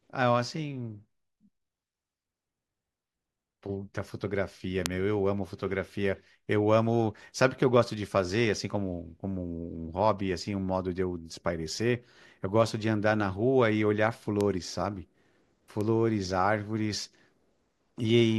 Ah, eu, assim, Puta fotografia, meu, eu amo fotografia, eu amo, sabe o que eu gosto de fazer, assim como, como um hobby, assim, um modo de eu espairecer? Eu gosto de andar na rua e olhar flores, sabe? Flores, árvores, e aí,